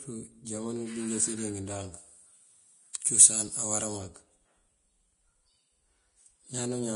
jamano dí njá círink ndank, cosan awará mak. Ñaan o ñaan